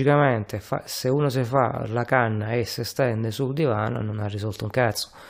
Logicamente, fa, se uno si fa la canna e si stende sul divano, non ha risolto un cazzo.